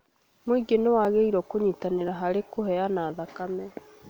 Mũingĩ nĩwagĩrĩirwo nĩ kũnyitanĩra harĩ kũheana thakame